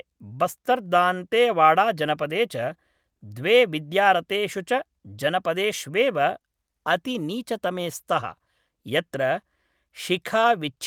बस्तर्दान्तेवाडाजनपदे च द्वे विद्यारतेषु च जनपदेष्वेव अतिनीचतमे स्तः, यत्र शिखाविच्छिन्नानाम्